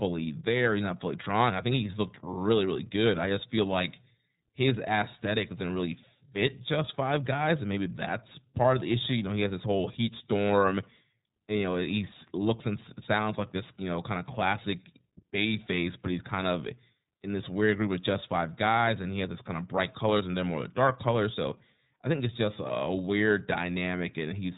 fully there, he's not fully drawn. I think he's looked really, really good. I just feel like his aesthetic doesn't really fit just five guys, and maybe that's part of the issue. You know, he has this whole heat storm. You know, he looks and sounds like this, you know, kind of classic bay face, but he's kind of in this weird group with just five guys, and he has this kind of bright colors, and they're more dark colors. So I think it's just a weird dynamic, and he's